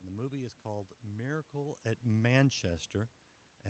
And the movie is called Miracle at Manchester.